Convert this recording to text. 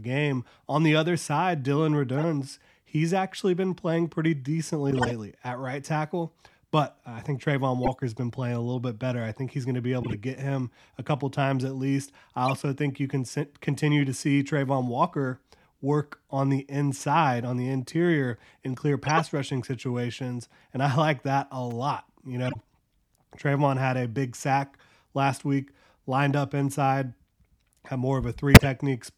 game. On the other side, Dillon Radunz. He's actually been playing pretty decently lately at right tackle. But I think Travon Walker's been playing a little bit better. I think he's going to be able to get him a couple times at least. I also think you can continue to see Travon Walker work on the inside, on the interior, in clear pass rushing situations. And I like that a lot. You know, Travon had a big sack last week, lined up inside, had more of a three technique